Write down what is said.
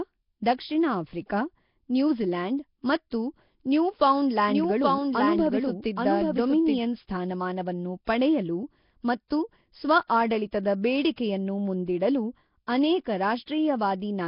ದಕ್ಷಿಣ Africa, New Zealand ಮತ್ತು ನ್ಯೂಫೌಂಡ್‍ಲ್ಯಾಂಡ್‌ಗಳು ಅನುಭವಿಸುತ್ತಿದ್ದ ಡೊಮಿನಿಯನ್ ಸ್ಥಾನಮಾನವನ್ನು ಪಡೆಯಲು ಮತ್ತು ಸ್ವ-ಆಡಳಿತದ ಬೇಡಿಕೆಯನ್ನು ಮುಂದಿಡಲು ಅನೇಕ ರಾಷ್ಟ್ರೀಯವಾದಿ